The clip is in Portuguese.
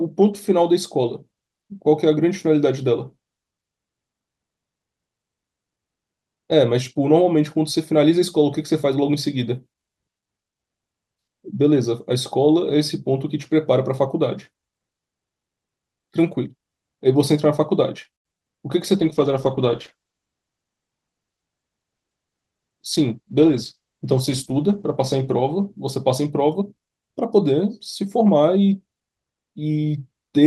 ponto final da escola? Qual que é a grande finalidade dela? É, mas tipo, normalmente quando você finaliza a escola, o que que você faz logo em seguida? Beleza, a escola é esse ponto que te prepara para a faculdade. Tranquilo. Aí você entra na faculdade. O que que você tem que fazer na faculdade? Sim, beleza. Então você estuda para passar em prova, você passa em prova para poder se formar e, e ter